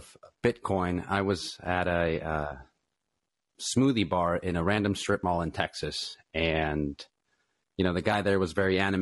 Bitcoin, I was at a uh, smoothie bar in a random strip mall in Texas, and you know the guy there was very